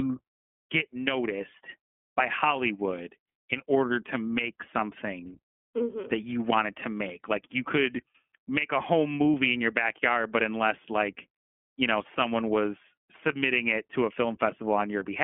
get noticed by Hollywood in order to make something mm-hmm. that you wanted to make. Like you could make a home movie in your backyard, but unless like you know someone was submitting it to a film festival on your